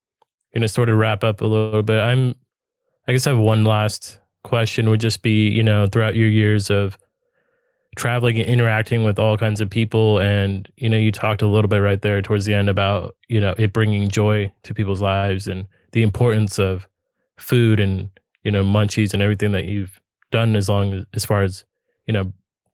you know, sort of wrap up a little bit. I'm, I guess, I have one last question. Would just be, you know, throughout your years of traveling and interacting with all kinds of people and you know you talked a little bit right there towards the end about you know it bringing joy to people's lives and the importance of food and you know munchies and everything that you've done as long as, as far as you know